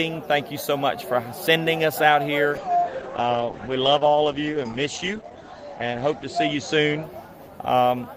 Thank you so much for sending us out here. Uh, we love all of you and miss you and hope to see you soon. Um,